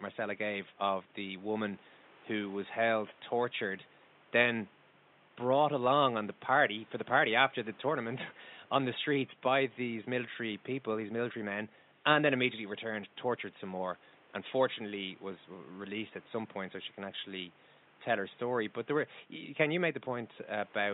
Marcela gave of the woman who was held, tortured, then brought along on the party for the party after the tournament on the streets by these military people, these military men, and then immediately returned, tortured some more, Unfortunately, was released at some point, so she can actually tell her story. But there were. Can you make the point about